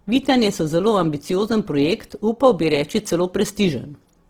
Vitanje so zelo ambiciozen projekt, upal bi reči celo prestižen.